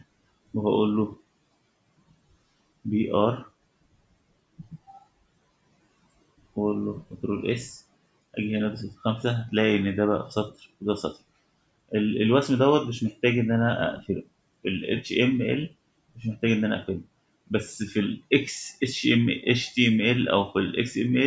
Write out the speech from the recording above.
وهقول له بي ار واقول له كنترول اس اجي هنا سطر خمسة هتلاقي ان ده بقى في سطر وده سطر الوسم دوت مش محتاج ان انا اقفله ال HTML مش محتاج ان انا اقفله بس في ال HTML او في ال XML